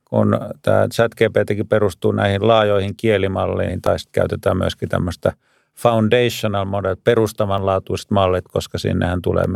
kun tämä ChatGPTkin perustuu näihin laajoihin kielimalleihin, tai sitten käytetään myöskin tämmöistä foundational model, perustavanlaatuiset mallit, koska sinnehän tulee